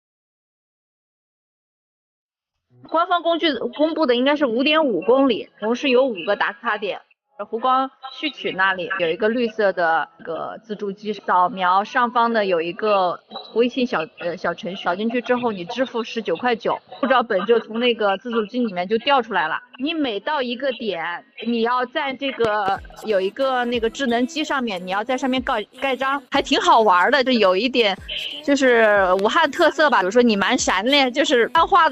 官方工具公布的应该是五点五公里，同时有五个打卡点。湖光序曲那里有一个绿色的个自助机，扫描上方的有一个。微信小呃小程序扫进去之后，你支付十九块九，护照本就从那个自助机里面就掉出来了。你每到一个点，你要在这个有一个那个智能机上面，你要在上面盖盖章，还挺好玩的。就有一点，就是武汉特色吧。比如说你蛮闪亮，就是汉化